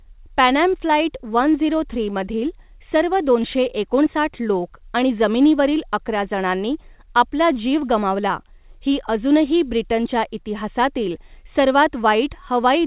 pan Am flight one zero three मधील सर्व दोनशे एकोणसाठ लोक आणि जमिनीवरील अकरा जणांनी आपला जीव गमावला, ही अजूनही ब्रिटनच्या इतिहासातील सर्वात वाईट हवाई